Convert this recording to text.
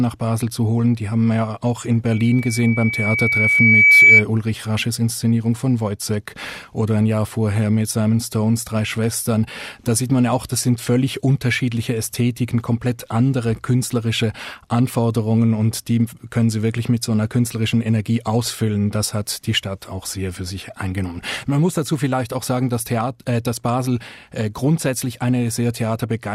nach Basel zu holen. Die haben wir ja auch in Berlin gesehen beim Theatertreffen mit äh, Ulrich Rasches Inszenierung von Wojcek oder ein Jahr vorher mit Simon Stones Drei Schwestern. Da sieht man ja auch, das sind völlig unterschiedliche Ästhetiken, komplett andere künstlerische Anforderungen und die können sie wirklich mit so einer künstlerischen Energie ausfüllen. Das hat die Stadt auch sehr für sich eingenommen. Man muss dazu vielleicht auch sagen, dass, Theater, äh, dass Basel äh, grundsätzlich eine sehr theaterbegeisterte